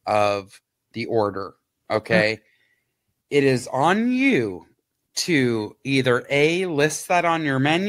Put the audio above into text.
of the order. Hmm. Okay. It is on you to either A, list that on your menu,